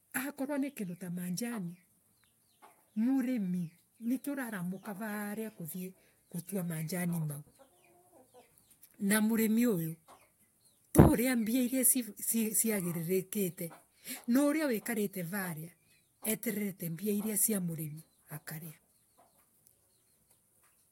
akorwo ni kindu ta manjani murimi nike uraramuka vaaria kuthie manjani mau. No murimi uyu tuuria mbia iria cia murimi akaria.